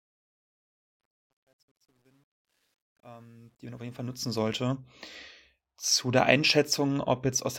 entwickeln und auch wieder Handlungsfähigkeit zurückzugewinnen, ähm, die man auf jeden Fall nutzen sollte. Zu der Einschätzung, ob jetzt aus der